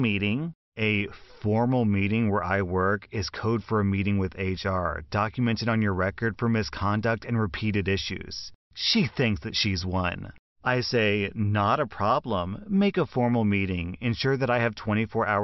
meeting a formal meeting where I work is code for a meeting with HR, documented on your record for misconduct and repeated issues. She thinks that she's won. I say, not a problem. Make a formal meeting, ensure that I have 24 hours